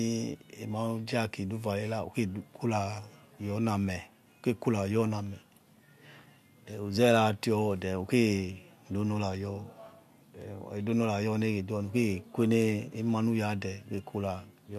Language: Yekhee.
emanujoaki duvare ra ukhedu whokura ameh whoge kura yor name then uzeratio then ukhedonorayor whokhedonora your ukhe queni ema nuridi ukhe kura